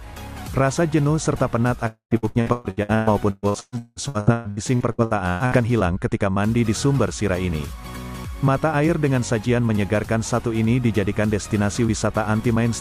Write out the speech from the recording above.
Rasa jenuh serta penat sibuknya pekerjaan maupun bosan dengan suasana bising perkotaan akan hilang ketika mandi di sumber sirah ini. Mata air dengan sajian menyegarkan satu ini dijadikan destinasi wisata anti-mainstream